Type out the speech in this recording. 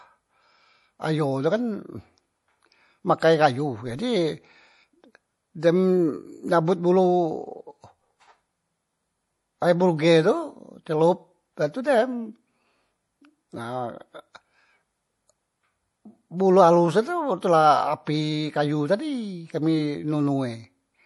ayo tu kan makai kayu, jadi dem nyabot bulu ayam bruge tu celop dah tu dem, nah bulu alus e tu tu la api kayu tadi kami nunu e,